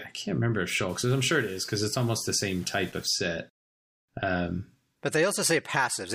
I can't remember if Shalk's is. I'm sure it is because it's almost the same type of set. Um, but they also say passives.